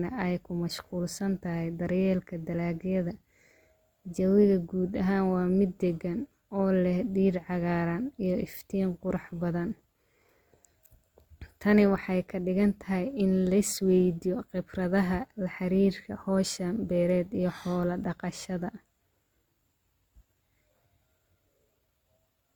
ne ay ku mashquulsanatahy daryeelka dalagyada. Jawiga guud ahaan waa mid dagan oo leh dhir cagaaran iyo iftiin qurux badan. Tani waxay ka digantahay in la is waydiyo qibradaha laxarirka hawshan beered ee xoola dhaqashada.